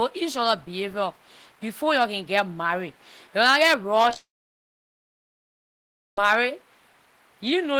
each other behavior before yor can get marry. Yor nah jeh rush marriage, you know